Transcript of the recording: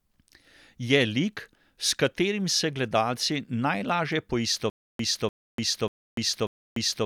Je lik, s katerim se gledalci najlaže poistovetijo,